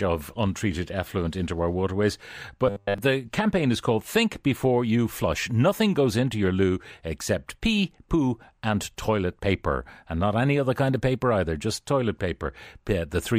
of untreated effluent into our waterways. But uh, the campaign is called "Think Before You Flush." Nothing goes into your loo except pee, poo, and toilet paper, and not any other kind of paper either. Just toilet paper. The three